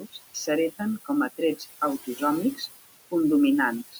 s'hereten com a trets autosòmics codominants.